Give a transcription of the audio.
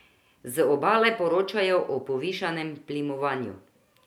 Z Obale poročajo o povišanem plimovanju.